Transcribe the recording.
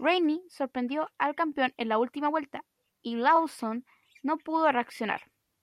Rainey sorprendió al campeón en la última vuelta y Lawson no pudo reaccionar.